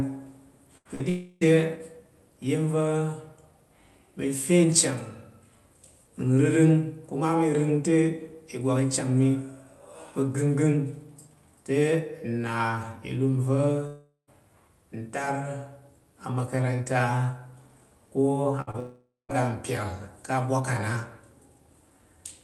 ka̱ɗiɗi te iya̱m va̱ mi ka̱ chang pa̱ nrərəng kuma mi rəng te ìgwak i chang mi pa̱ gənggəng te nna, ilum va̱ ntar amakarata ko á. ga mpyal ka̱ na mbwai kang